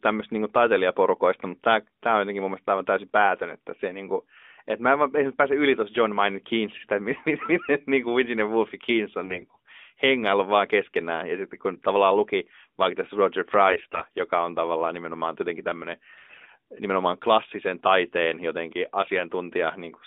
tämmöistä niin taiteilijaporukoista, mutta tämä on jotenkin mun mielestä aivan täysin päätön, että se niin kuin, että mä en esimerkiksi pääse yli tuossa John Maynard Keynesistä, että miten, miten, miten niin Virginia Woolf ja Keynes on niin kuin, hengailu vaan keskenään. Ja sitten kun tavallaan luki vaikka tässä Roger Frysta, joka on tavallaan nimenomaan jotenkin tämmöinen nimenomaan klassisen taiteen jotenkin asiantuntija niin kuin